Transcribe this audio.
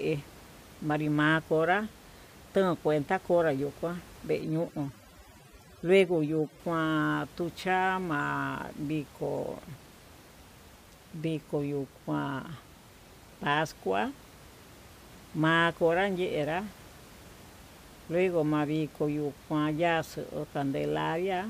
manrima konrá tonkienta konra vee ño'o, luego yuu kuan tuu cha'a ma'a viko viko yuu kuan pascoa makonra yenrá luego ma'a viko yuka ya'á xo'o candelaria